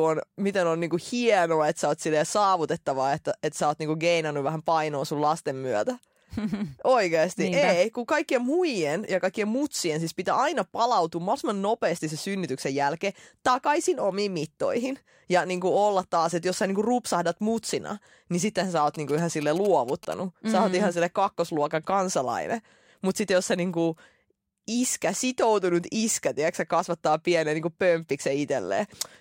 on, miten on niin kuin hienoa, että sä oot silleen saavutettavaa, että, että sä oot niin kuin geinannut vähän painoa sun lasten myötä. Oikeasti, Niinpä. ei. Kun kaikkien muien ja kaikkien mutsien siis pitää aina palautua mahdollisimman nopeasti se synnytyksen jälkeen takaisin omiin mittoihin. Ja niin kuin olla taas, että jos sä niin kuin rupsahdat mutsina, niin sitten sä oot niin kuin ihan sille luovuttanut. Sä mm-hmm. oot mm. ihan sille kakkosluokan kansalainen. Mutta sitten jos sä niin kuin iskä, sitoutunut iskä, tiedätkö, kasvattaa pienen niin pömppiksen itselleen.